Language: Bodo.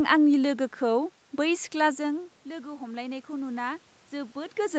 आंनि लोगोखौ बै सिख्लाजों लोगो हमलायनायखौ नुना जोबोद गोजोन